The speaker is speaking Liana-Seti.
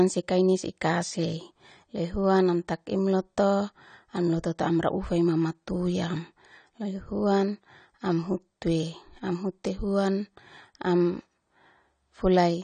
mansia kaini sikasi loy huan am tak im loto anhuta tata amra ufay mamatuya, loy huan am hutwe, am hutwe haun am fualy